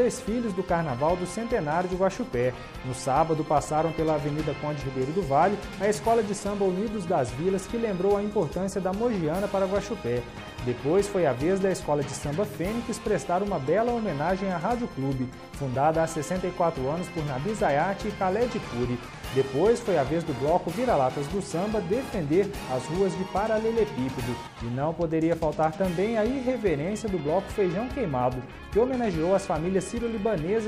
desfiles do Carnaval do Centenário de Guaxupé. No sábado passaram pela Avenida Conde Ribeiro do Vale a Escola de Samba Unidos das Vilas que lembrou a importância da Mogiana para Guaxupé. Depois foi a vez da Escola de Samba Fênix prestar uma bela homenagem à Rádio Clube, fundada há 64 anos por Nabi Zayat e Khaled Puri. Depois foi a vez do bloco Vira-Latas do Samba defender as ruas de paralelepípedo. E não poderia faltar também a irreverência do bloco Feijão Queimado, que homenageou as famílias sírio-libanesas